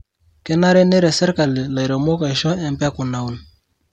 Kenare neret serkali ilairemok aisho empeku naun.